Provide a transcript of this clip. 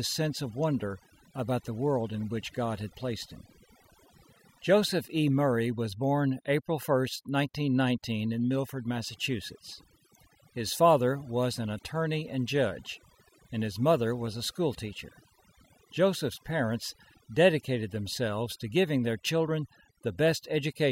sense of wonder about the world in which God had placed him. Joseph E. Murray was born April 1, 1919, in Milford, Massachusetts. His father was an attorney and judge, and his mother was a schoolteacher. Joseph's parents dedicated themselves to giving their children the best education